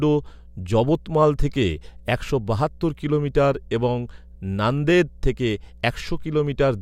যবতমাল থেকে একশো বাহাত্তর কিলোমিটার এবং নান্দেদ থেকে একশো কিলোমিটার